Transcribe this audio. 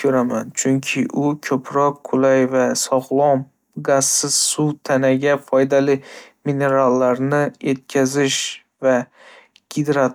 ko'raman, chunki u ko'proq qulay va sog'lom. Gazsiz suv tanaga foydali minerallarni etkazish va